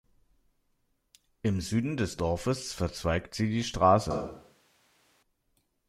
Im Süden des Dorfes verzweigt sie die Straße.